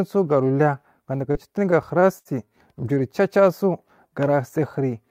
citirigaro uliya mada ara citiri ga huri asi juri caca su gara su huri